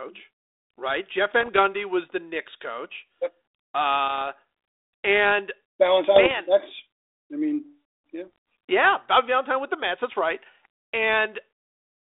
coach, right? Jeff Van Gundy was the Knicks coach, uh, and Valentine man, I mean, yeah. Yeah, Bobby Valentine with the Mets. That's right. And